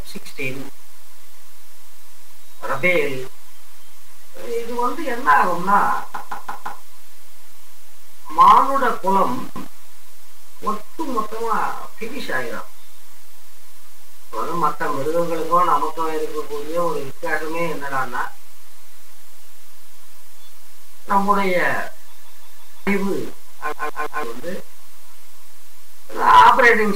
F sixteen Rafale இது வந்து என்ன ஆகும்னா மானுட குலம் ஒட்டு மொத்தமா பினிஷ் ஆகிடும் மற்ற மிருகங்களுக்கும் நமக்கும் இருக்கக்கூடிய ஒரு வித்தியாசமே என்னடான்னா நம்முடைய அறிவு அப்படிங்கிறது வந்து ஆப்ரேட்டிங்